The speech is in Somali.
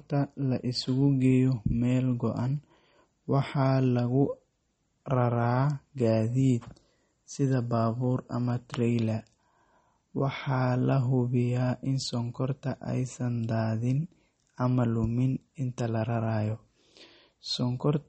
la isugu geeyo meel go’an, waxaa lagu raraa gaadiid (sida baabuur ama trailer). Waxaa la hubiyaa in sonkorta aysan daadin ama lumin inta la rarayo. Sonkorta